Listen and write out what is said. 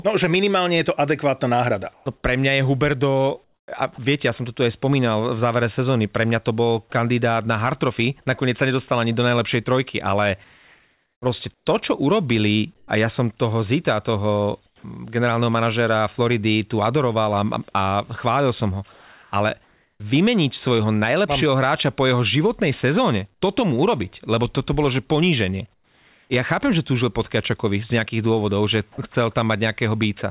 No, že minimálne je to adekvátna náhrada. No, pre mňa je Huberdo a viete, ja som to tu aj spomínal v závere sezóny, pre mňa to bol kandidát na hard nakoniec sa nedostal ani do najlepšej trojky, ale proste to, čo urobili, a ja som toho Zita, toho mm, generálneho manažera Floridy, tu adoroval a, a chválil som ho, ale vymeniť svojho najlepšieho hráča po jeho životnej sezóne, toto mu urobiť, lebo toto bolo, že poníženie. Ja chápem, že túžil pod Kačakovi z nejakých dôvodov, že chcel tam mať nejakého býca,